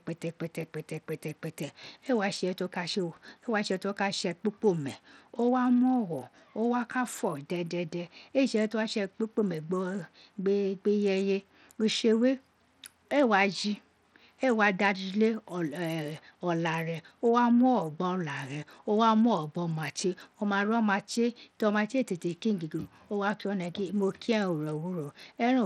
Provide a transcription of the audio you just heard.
wa tse ireye to wa ka tse, éé wa tse ireye to wa ka tse, éé wa tse ireye to wa ka tse ekpikpomen o wa muogho owa ka fo dendenden, eê tse irefe to wa tse ekpikporun gbi ireye utse wo eê wa fi eê wa da ju le olare o wa mu ogho gbe olare, o wa mi ogho gbe oma tie, to ma ti eê tete gin gege o wa kin one gin mo kien o ere-owuro eren